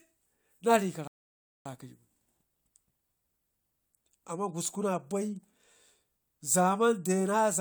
nahal ka rakəni bai, amma kusku nabai zaman dena